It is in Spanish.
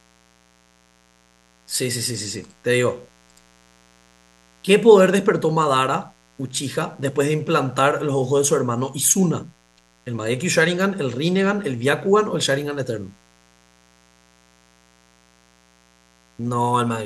Sí, sí, sí, sí, sí. Te digo, ¿qué poder despertó Madara Uchiha después de implantar los ojos de su hermano Izuna? ¿El Mangekyou Sharingan, el Rinnegan, el Byakugan o el Sharingan Eterno? No, el